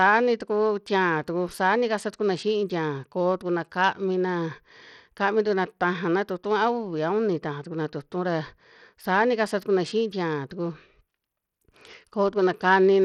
saa ni tuku tian tuku, saa ni kasa tukuna xii tian koo tukuna kaminaa, kami tukunaa tajana tu'utu a uvi, a uni taja tukuna tu'utu ra, saa ni kasa tukuna xii tian tuku, koo tukuna kanina